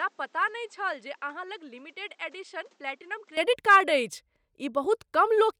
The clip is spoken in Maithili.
पता नहि छल जे अहाँ लग limited edition platinum credit card अछि। ई बहुत कम लोककेँ